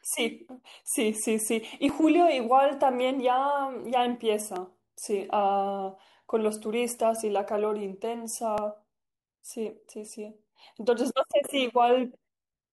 Sí, sí, sí, sí. Y julio igual también ya, ya empieza, sí, a- con los turistas y la calor intensa. Sí, sí, sí. Entonces, no sé si igual